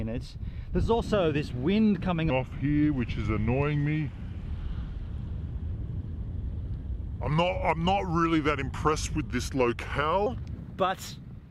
in it. There's also this wind coming off here, which is annoying me. I'm not, I'm not really that impressed with this locale, but